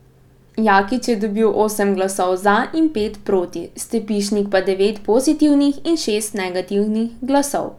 Jakič je dobil osem glasov za in pet proti, Stepišnik pa devet pozitivnih in šest negativnih glasov.